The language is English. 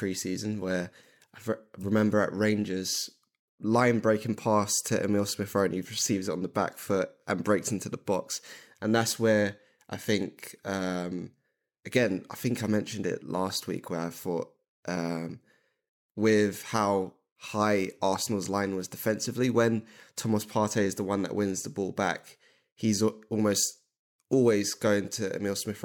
preseason. Where I remember at Rangers line breaking pass to Emil Smith Rowe and he receives it on the back foot and breaks into the box. And that's where I think, um, again, I think I mentioned it last week where I thought um, with how high Arsenal's line was defensively, when Thomas Partey is the one that wins the ball back, he's almost always going to Emil Smith